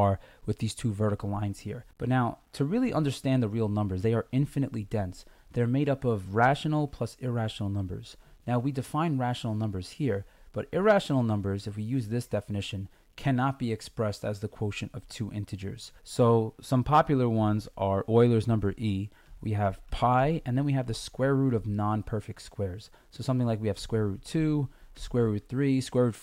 R with these two vertical lines here. But now, to really understand the real numbers, they are infinitely dense. They're made up of rational plus irrational numbers. Now we define rational numbers here, but irrational numbers, if we use this definition, cannot be expressed as the quotient of two integers. So some popular ones are Euler's number E, we have pi, and then we have the square root of non-perfect squares. So something like we have square root 2, square root 3, square root